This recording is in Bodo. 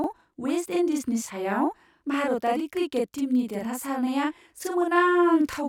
वेस्ट इन्डीजनि सायाव भारतारि क्रिकेट टीमनि देरहासारनाया सोमोनांथावमोन।